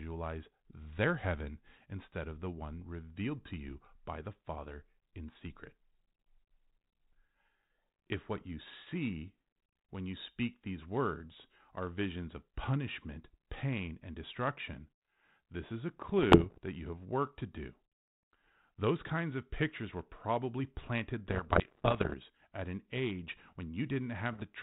visualize their heaven instead of the one revealed to you by the Father in secret. If what you see when you speak these words are visions of punishment, pain, and destruction, this is a clue that you have work to do. Those kinds of pictures were probably planted there by others at an age when you didn't have the